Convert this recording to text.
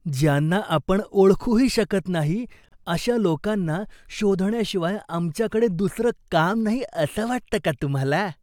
ज्यांना आपण ओळखूही शकत नाही अशा लोकांना शोधण्याशिवाय आमच्याकडे दुसरं काम नाही असं वाटतं का तुम्हाला?